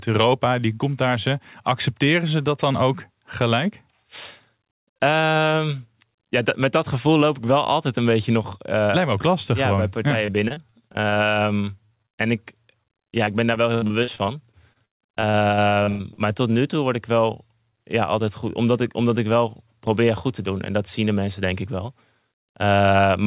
Europa. Die komt daar ze. Accepteren ze dat dan ook gelijk? Um, ja, met dat gevoel loop ik wel altijd een beetje nog. Uh, Lijkt me ook lastig. Ja, bij partijen binnen. Ehm, en ik, ja, ik ben daar wel heel bewust van. Ehm, maar tot nu toe word ik wel ja, altijd goed. Omdat ik, omdat ik wel probeer goed te doen. En dat zien de mensen denk ik wel. Ehm,